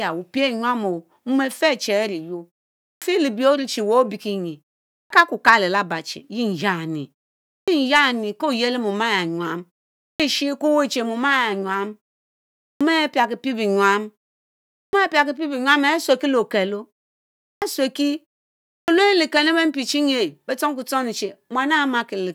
opie enyam ohh mom afeh arẽ chẽ ehh imie yuorr; efilebi oruechi wéy obiekienyie, bekalku kalu laba cheh yenyanni, yenyamni ko oyeli mom ehh enyam Eshie Ɛkueweh chi mom ahh Enyam. Mom aré piaki pie bienyam ehh suelki le okelo, A sueki olue leken le mpi chinyeh beh tchunkie tchoni chie muan ehh amaki le